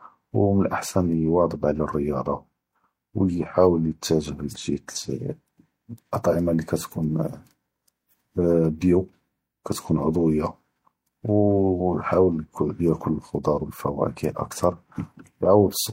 או מן אלאחסן יווד’אב עלא ריאצה ו יח’תאלב לי ג’יהה ג’ליב אלאט’עמה לי ככתכון ביוא ככתכון ע’ודויה אוו יח’תאלב יאכל אלחודאר ו אלפוואכ’ה אכת’ר ו יע’ווד אלסוכר